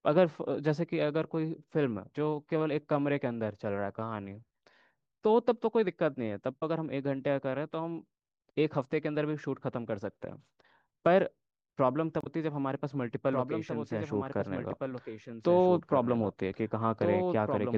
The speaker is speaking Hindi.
अगर फ- जैसे कि अगर कोई फिल्म जो केवल एक कमरे के अंदर चल रहा है कहानी तो तब तो कोई दिक्कत नहीं है तब अगर हम एक घंटे का कर रहे हैं तो हम एक हफ्ते के अंदर भी शूट खत्म कर सकते हैं पर प्रॉब्लम तब होती है जब हमारे पास मल्टीपल लोकेशंस हैं शूट करने का तो प्रॉब्लम होती है कि कहाँ करें क्या करें